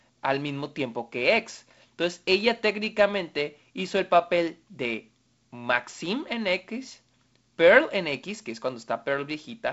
al mismo tiempo que X. Entonces, ella técnicamente hizo el papel de Maxim en X, Pearl en X, que es cuando está Pearl viejita,